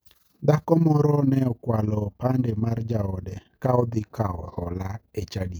Dhako moro ne okwalo opande mar jaode ka odhi kawo hola e chadigi.